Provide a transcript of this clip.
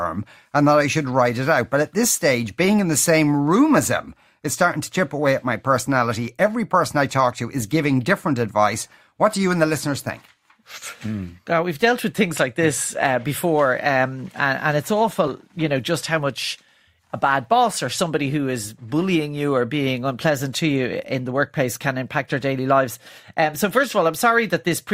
term and that I should write it out. But at this stage, being in the same room as him is starting to chip away at my personality. Every person I talk to is giving different advice. What do you and the listeners think? Mm. we've dealt with things like this uh, before, um, and, and, it's awful, you know, just how much a bad boss or somebody who is bullying you or being unpleasant to you in the workplace can impact our daily lives. Um, so, first of all, I'm sorry that this